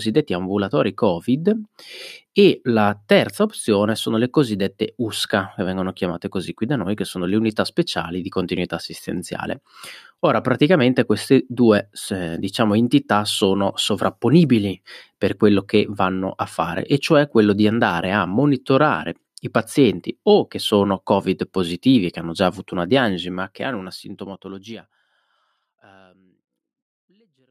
cosiddetti ambulatori Covid e la terza opzione sono le cosiddette USCA, che vengono chiamate così qui da noi, che sono le unità speciali di continuità assistenziale. Ora, praticamente queste due diciamo, entità sono sovrapponibili per quello che vanno a fare, e cioè quello di andare a monitorare i pazienti o che sono Covid positivi, che hanno già avuto una diagnosi, ma che hanno una sintomatologia ehm, leggermente